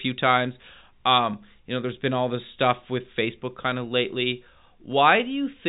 few times. Um, you know, there's been all this stuff with Facebook kind of lately. Why do you